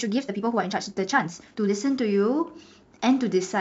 should give the people who are in charge the chance to listen to you and to decide